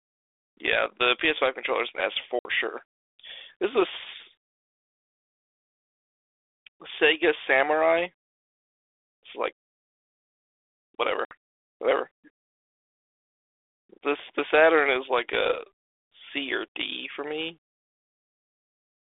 Yeah, the PS5 controller is an S for sure. This is Sega Samurai. It's like whatever, whatever. This the Saturn is like a C or D for me.